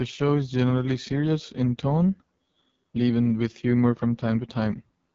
show is generally serious in tone, leavened with humor from time to time.